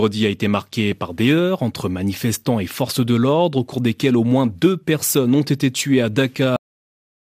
vendredi a été marquée par des heures entre manifestants et forces de l'ordre au cours desquelles au moins deux personnes ont été tuées à Dakar